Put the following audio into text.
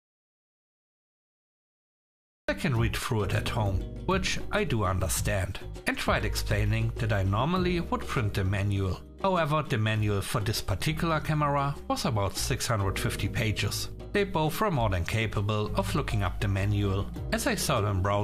I can read through it at home, which I do understand, and tried explaining that I normally would print the manual However, the manual for this particular camera was about 650 pages. They both were more than capable of looking up the manual, as I saw them browsing